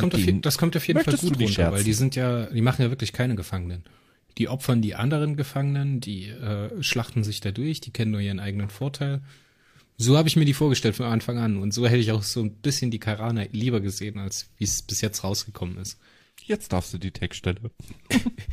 kommt, auf, das kommt auf jeden Fall gut runter, weil die sind ja, die machen ja wirklich keine Gefangenen. Die opfern die anderen Gefangenen, die äh, schlachten sich dadurch, die kennen nur ihren eigenen Vorteil. So habe ich mir die vorgestellt von Anfang an und so hätte ich auch so ein bisschen die Karana lieber gesehen, als wie es bis jetzt rausgekommen ist. Jetzt darfst du die Textstelle.